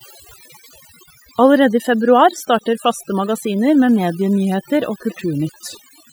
Allerede i februar starter faste magasiner med medienyheter og kulturnytt.